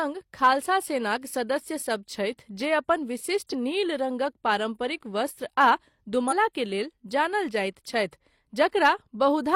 खालसा सेनाक सदस्यसब छथि जे अपन विशिष्ट नील रङ्गक पारम्परिक वस्त्र आ दुमाला के लेल जानल जाइत छथि, जकरा बहुधा